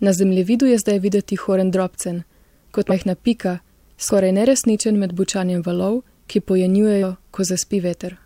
Na zemljevidu je zdaj videti Horn drobcen, kot majhna pika, skoraj neresničen med bučanjem valov, ki pojenjujejo, ko zaspi veter.